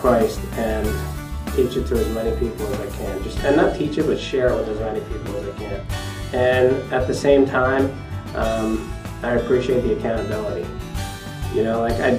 Christ and teach it to as many people as I can. Just and not teach it, but share it with as many people as I can. And at the same time, um, I appreciate the accountability. You know, like I